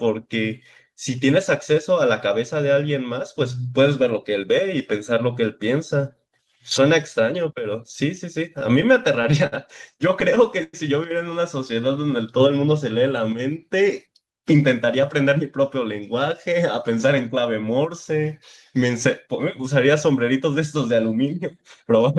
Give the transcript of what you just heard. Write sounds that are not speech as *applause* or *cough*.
porque si tienes acceso a la cabeza de alguien más, pues puedes ver lo que él ve y pensar lo que él piensa. Suena extraño, pero sí, sí, sí. A mí me aterraría. *laughs* Yo creo que si yo viviera en una sociedad donde todo el mundo se lee la mente, Intentaría aprender mi propio lenguaje, a pensar en clave Morse, me ense- po- usaría sombreritos de estos de aluminio, *laughs*